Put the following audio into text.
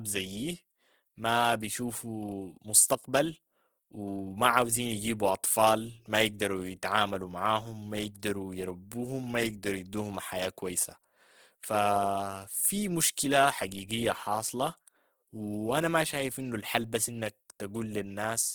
زيي ما بيشوفوا مستقبل وما عاوزين يجيبوا أطفال ما يقدروا يتعاملوا، معاهم ما يقدروا يربوهم، ما يقدروا يدوهم حياة كويسة ففي مشكلة حقيقية حاصلة وانا ما شايف انو الحل بس انك تقول للناس